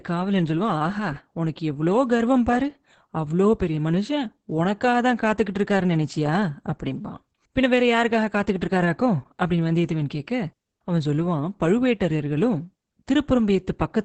காவலன் சொல்லுவான் ஆஹா உனக்கு எவ்வளோ கர்வம் பாரு அவ்வளோ பெரிய மனுஷன் உனக்காக தான் காத்துக்கிட்டு இருக்காருன்னு நினச்சியா அப்படிம்பான் பின்ன வேற யாருக்காக காத்துக்கிட்டு இருக்காராக்கோ அப்படின்னு வந்தியத்தேவன் கேட்க அவன் சொல்லுவான் பழுவேட்டரையர்களும் திருப்புறம்பியத்து பக்கத்தில்